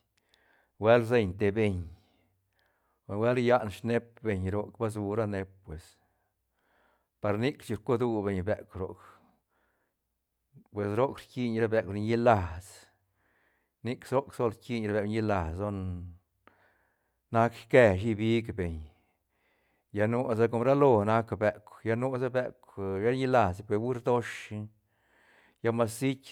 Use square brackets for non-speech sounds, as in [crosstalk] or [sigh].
nubuelt rseñ te beñ nubuelt rian sneep beñ roc ba su ra neep pues par nic chic rcua du beñ beuk roc pues rquiñ ra beuk ni ñilas nic roc sol rquin ra buek ñilas don nac iqueshi bing beñ lla nu sa com ralo nac beuk lla nu sa beuk [hesitation] shet ñilas shi pe ru rdosh shi lla mas sit